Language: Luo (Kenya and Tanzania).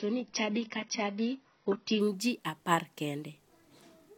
ni chadi ka chadi oting ji apar kende.